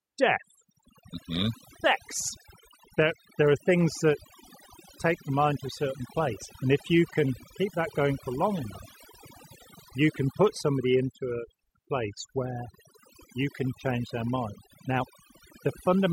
death, mm-hmm. sex. There, there are things that take the mind to a certain place. And if you can keep that going for long enough, you can put somebody into a, a place where you can change their mind. Now, the